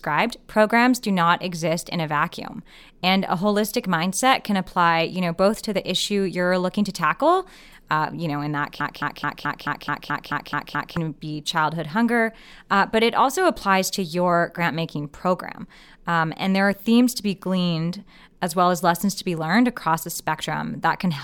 described, programs do not exist in a vacuum. And a holistic mindset can apply, you know, both to the issue you're looking to tackle, uh, you know, in that case, know, be childhood hunger, uh, but it also applies to your grant making program. Um, and there are themes to be gleaned as well as lessons to be learned across the spectrum that can